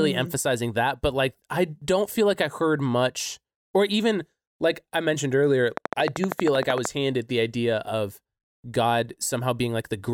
really mm. emphasizing that. But like, I don't feel like I heard much, or even like I mentioned earlier, I do feel like I was handed the idea of God somehow being like the